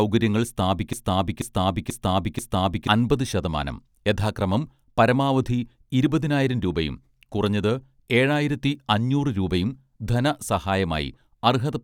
സൗകര്യങ്ങൾ സ്ഥാപിക്കുന്നതിന് അൻപതു ശതമാനം യഥാക്രമം പരമാവധി ഇരുപതിനായിരം രൂപയും കുറഞ്ഞത് ഏഴായിരത്തി അഞ്ഞൂറ് രൂപയും ധന സഹായമായി അർഹതപ്പെട്ട